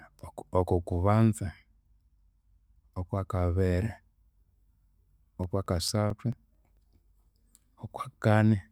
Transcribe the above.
Okwokubanza, okwakabiri, okwakasathu, okwakani,